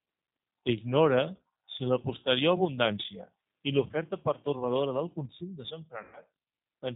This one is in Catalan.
Ignore si la posterior abundància i l'oferta pertorbadora del consum desenfrenat